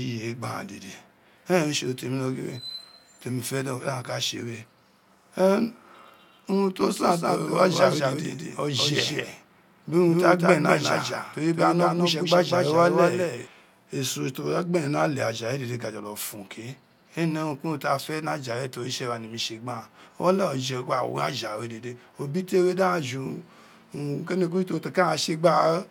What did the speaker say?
tsi du mee si do